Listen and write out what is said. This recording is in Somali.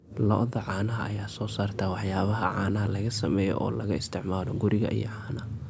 Lo'da caanaha ayaa soo saarta waxyaabaha caanaha laga sameeyo oo laga isticmaalo guriga iyo caanaha.